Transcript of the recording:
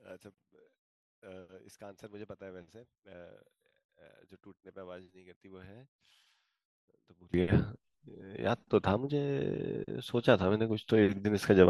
अच्छा अ, इसका आंसर मुझे पता है वैसे अ, अ, जो टूटने पे आवाज नहीं करती वो है तो भूलिए याद तो था मुझे सोचा था मैंने कुछ तो एक दिन इसका